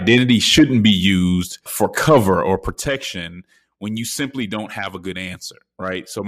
identity shouldn't be used for cover or protection when you simply don't have a good answer, right? So,